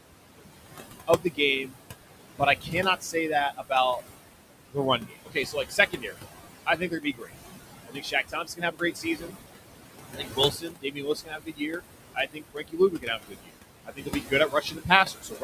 of the game, but I cannot say that about the run game. Okay, so like secondary, I think they're gonna be great. I think Shaq Thompson can have a great season. I think Wilson, Damien Wilson can have a good year. I think Frankie Luvu can have a good year. I think they'll be good at rushing the passer. So